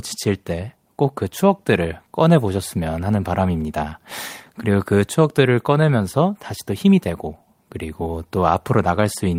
지칠 때 꼭 그 추억들을 꺼내보셨으면 하는 바람입니다. 그리고 그 추억들을 꺼내면서 다시 또 힘이 되고, 그리고 또 앞으로 나갈 수